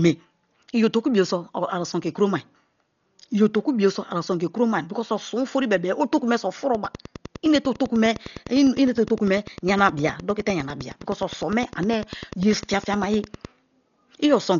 i otoku bio so̱ a oson ke kuro mai because oso̱n ofori bebe-e otoku me so furuba i ine otokume yanabia, dokite yanabia because oso̱n me ane ye fiafia ma ye i oson